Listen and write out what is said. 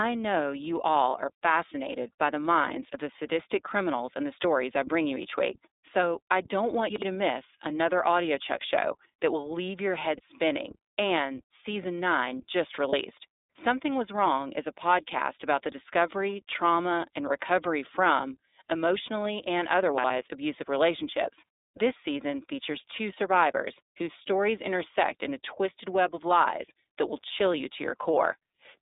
I know you all are fascinated by the minds of the sadistic criminals and the stories I bring you each week, so I don't want you to miss another audiochuck show that will leave your head spinning and season nine just released. Something Was Wrong is a podcast about the discovery, trauma, and recovery from emotionally and otherwise abusive relationships. This season features two survivors whose stories intersect in a twisted web of lies that will chill you to your core.